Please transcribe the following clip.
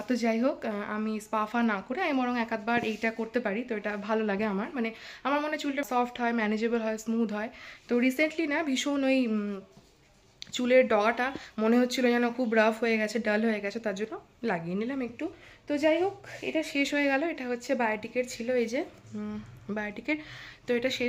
তো যাই হোক আমি স্পা ফা না করে আমি বরং এক আধবার এইটা করতে পারি তো এটা ভালো লাগে আমার মানে আমার মনে চুলটা সফট হয় ম্যানেজেবল হয় স্মুথ হয় তো রিসেন্টলি না ভীষণ ওই চুলের ডগাটা মনে হচ্ছিলো যেন খুব রাফ হয়ে গেছে ডাল হয়ে গেছে তার জন্য লাগিয়ে নিলাম একটু তো যাই হোক এটা শেষ হয়ে গেল এটা হচ্ছে বায়োটিকের ছিল এই যে বায়োটিকের তো এটা শেষ